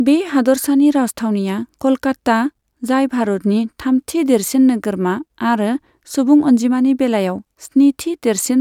बे हादोरसानि राजथावनिया क'लकाता, जाय भारतनि थामथि देरिसन नोगोरमा आरो सुबुं अनजिमानि बेलायाव स्निथि देरसिन